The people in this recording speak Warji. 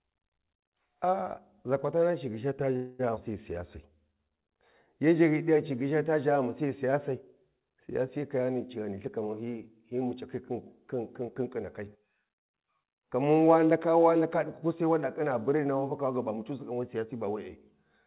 A zakwatana ci ghishiya ta zha ghamasi ghi siyasai, yan zha ghi di ya ci ghisiya ta gha ghamasi ghi siyasai siyasi gwamani ci Ghani lthi kaman hyi yan muc’akhi khin khin khin khinakai kama wa ndaka wa ndaka di kukusi wada khina buredina w aba muc’usi kanwi siyasi ba we’e